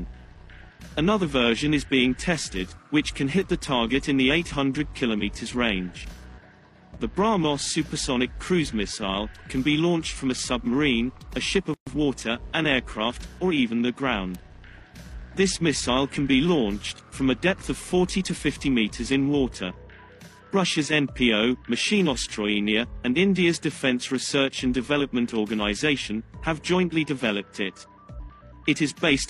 Another version is being tested, which can hit the target in the 800 km range. The BrahMos supersonic cruise missile can be launched from a submarine, a ship of water, an aircraft, or even the ground. This missile can be launched from a depth of 40 to 50 meters in water. Russia's NPO, Mashinostroyeniya, and India's Defense Research and Development Organization have jointly developed it. It is based